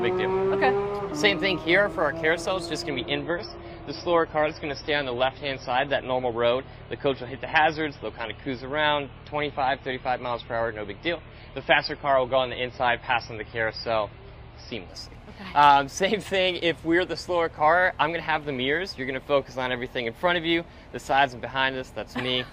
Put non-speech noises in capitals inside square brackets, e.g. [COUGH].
big deal. Okay. Same thing here for our carousel, it's just gonna be inverse. The slower car is gonna stay on the left-hand side, that normal road. The coach will hit the hazards, they'll kind of cruise around 25, 35 miles per hour, no big deal. The faster car will go on the inside, passing the carousel seamlessly. Okay. Um, same thing, if we're the slower car, I'm gonna have the mirrors. You're gonna focus on everything in front of you, the sides and behind us, that's me. [LAUGHS]